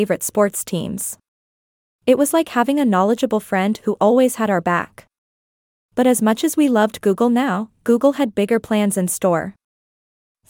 favorite sports teams. It was like having a knowledgeable friend who always had our back. But as much as we loved Google Now, Google had bigger plans in store.